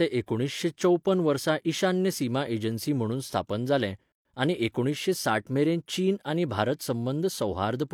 तें एकुणसे चौपन्न वर्सा ईशान्य सीमा एजन्सी म्हणून स्थापन जालें आनी एकुणशे साठ मेरेन चीन आनी भारत संबंद सौहार्दपूर्ण